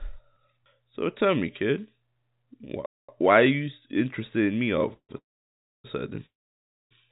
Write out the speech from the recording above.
So tell me, kid, wh- why are you interested in me all of a sudden?